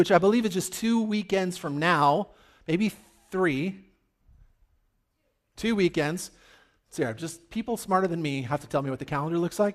which I believe is just two weekends from now, maybe three, two weekends. Sarah, just people smarter than me have to tell me what the calendar looks like.